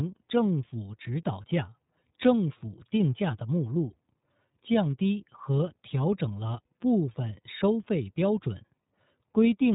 政府指导价、政府定价的目录，降低和调整了部分收费标准，规定